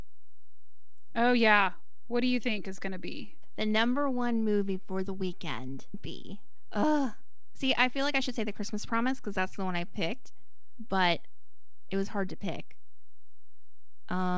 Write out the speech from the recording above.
Oh, yeah. What do you think is going to be? The number one movie for the weekend be. Ugh. See, I feel like I should say The Christmas Promise because that's the one I picked, but it was hard to pick. Um,